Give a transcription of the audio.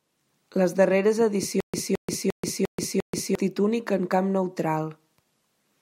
Les darreres edicions partit únic en camp neutral.